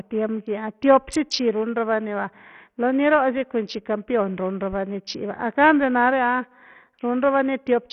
tiem gy ah tiop zy chi run rava ni va, looni róh si cun chí lo campion run rava ní chi va, encambio nare ah run rava ni tiop,